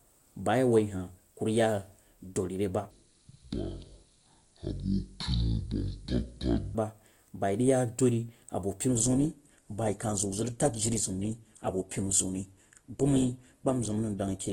bai rag ya doru ba abi pinu abu non kpagkpag ba-bai rag yadori abo pinu zaun riba kah zag wu zag rag tag jiri zəunri abo pinu zaun ri bam mji ba a nzim a nrag dang ke,